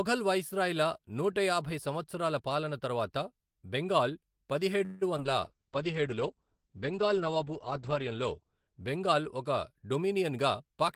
మొఘల్ వైస్రాయ్ల నూటయాభై సంవత్సరాల పాలన తర్వాత, బెంగాల్ పదిహేడు వందల పదిహేడులో బెంగాల్ నవాబు ఆధ్వర్యంలో బెంగాల్ ఒక డొమినియన్గా